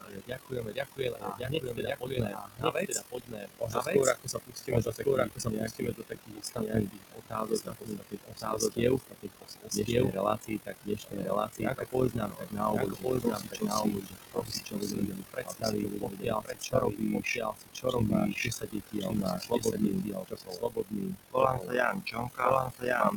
teba, Erik. E, ďakujeme, ďakujem a hneď teda poďme na vec. Možno skôr, ako sa pustíme do takých nejakých tých podstatných otázok a podstatných posolstiev dnešnej relácii, tak uh, Janko, povedz nám tak na úvod, že kto si, čo si, aby si to ľudia vedeli predstaviť, odkiaľ si, čo robíš, či máš 10 detí alebo si slobodný, čokoľvek. Volám sa Jan Čonka, mám